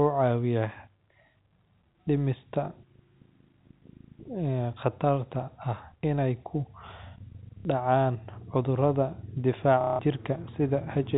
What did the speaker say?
caawiyaa dhimista khatarta ah inay ku dhacaan cudurrada difaaca jirka sida